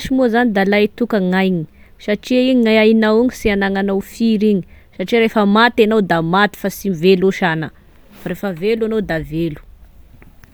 moa zagny dia lahitoka gn'aina, satria igny aignao io sy anananao firy igny satria refa maty agnao da maty fa sy velo sagna, refa velo agnao da velo.